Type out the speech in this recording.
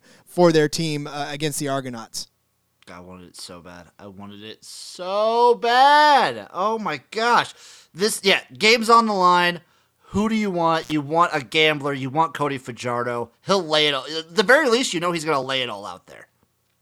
for their team uh, against the Argonauts. I wanted it so bad. I wanted it so bad. Oh my gosh. This, yeah, game's on the line. Who do you want? You want a gambler. You want Cody Fajardo. He'll lay it all. At the very least, you know he's going to lay it all out there.